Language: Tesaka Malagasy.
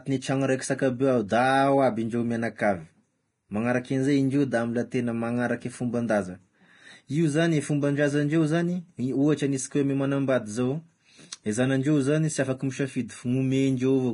tragno raiky zakabe ao da ao aby indreo mianakavy, magnarakin'izay, indreo da mbola tena magnaraky fomban-daza, io zany i fomban-drazandreo zany ny ohatry, hanesika hoe ame manambady zao, e zanandreo zany sy afaky misafidy fa gn'omendreo avao